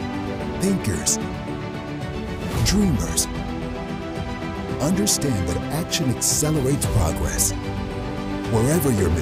thinkers, dreamers. Understand that action accelerates progress wherever your